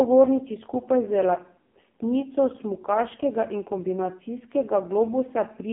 Sogovornici skupaj z lastnico smukaškega in kombinacijskega globusa